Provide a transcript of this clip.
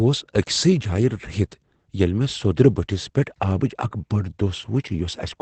گوس أکۍسٕے جایہ رٔہِتھ ییٚلہ مےٚ سوٚدرٕ بٔٹھس پیٹھ آبٕچ اکھ بٔڑ دۄس وٕچھ یۄس اسہ